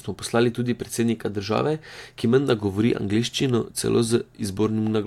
smo poslali tudi predsednika države, ki menda govori angleščino celo z izbornim